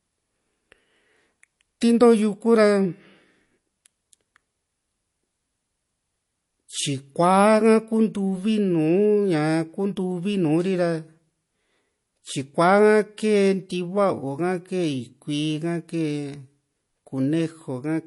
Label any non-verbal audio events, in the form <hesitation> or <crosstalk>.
ti ntoo yuku ra <hesitation> tyikua ha kuu ntuvi nùù ri ra tyikua kee ntiva´u ha kee ikuii ha kee kuneju ha